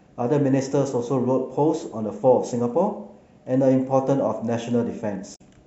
other Ministers also wrote posts on the fall of Singapore and importance of national defence